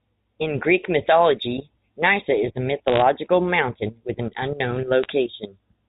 In Greek mythology Nysa is a mythical mountain with an unknown location.